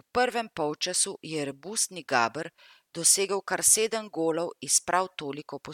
V prvem polčasu je robustni Gaber dosegel kar sedem golov iz prav toliko